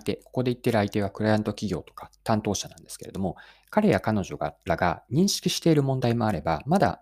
手、ここで言ってる相手はクライアント企業とか担当者なんですけれども、彼や彼女がらが認識している問題もあれば、まだ